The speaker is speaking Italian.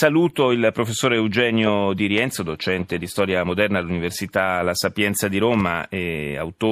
saluto il professore Eugenio Di Rienzo, docente di storia moderna all'Università La Sapienza di Roma e autore